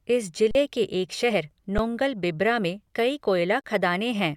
इस जिले के एक शहर नोंगलबिब्रा में कई कोयला खदानें हैं।